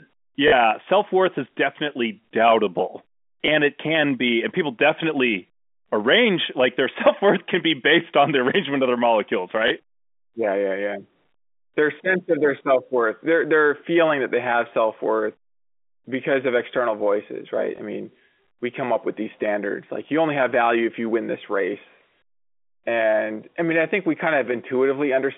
Yeah. yeah, self worth is definitely doubtable, and it can be, and people definitely arrange like their self worth can be based on the arrangement of their molecules, right? Yeah, yeah, yeah their sense of their self-worth their their feeling that they have self-worth because of external voices right i mean we come up with these standards like you only have value if you win this race and i mean i think we kind of intuitively